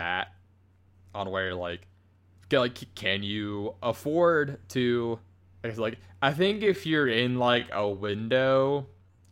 at, on where like like can you afford to I like I think if you're in like a window,